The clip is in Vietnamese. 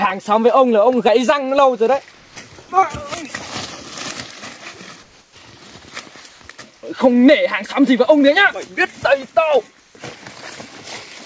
hàng xóm với ông là ông gãy răng lâu rồi đấy ờ. không nể hàng xóm gì với ông đấy nhá Mày biết tay tao